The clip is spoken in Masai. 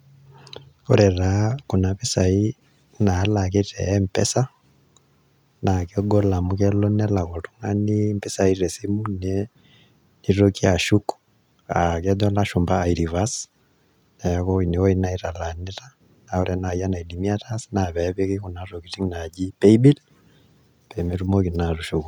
Ore taa kuna pisaai naalaki te M-pesa naa kegol amu kelo nelak oltung'ani mpisaai tesimu nitoki ashuk aa kejo ilashumba reverse, neeku inewuei naai italaanita naa ore naai enaidimi ataas naa pee epiki kuna tokiting' naaji paybill pee metumoki naa atushuko.